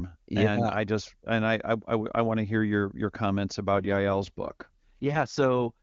yeah. and I just and I I, I, I want to hear your your comments about Yael's book. Yeah, so